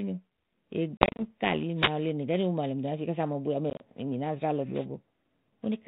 nyu ègà ínìkàli màawu èle nì ègà ínìwú màawu èle ɔmi dò nàáa fi ása o mo bue ɛnɛ́ ɔmi ì náa zrá lɔ iblɔ go úni